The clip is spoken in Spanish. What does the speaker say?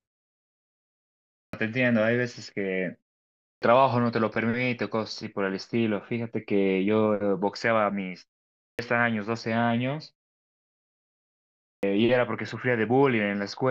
te entiendo, hay veces que trabajo no te lo permite, cosas así por el estilo. Fíjate que yo eh, boxeaba a mis 10 años, 12 años, eh, y era porque sufría de bullying en la